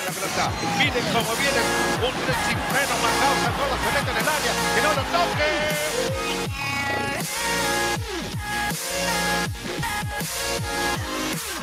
miren cómo viene, un tren marcado freno, Marcao sacó, se mete en el área, que no lo toque.